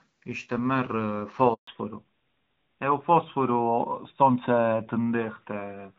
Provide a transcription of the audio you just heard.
isht e merr fosforu e u fosforu thonë se të ndih